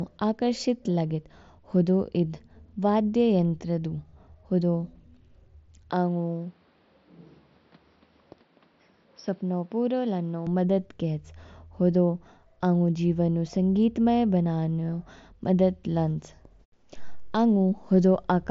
आकर्षित लागेच, हदौ ईद वाद्य यंत्र दु। हदौ आंगु, सपन्नौ पूरा लान्नौ मदद कैच। हदौ आंगु जीवन ऊ संगीतमय बनयैमो मदद लानच। आंगु हदौ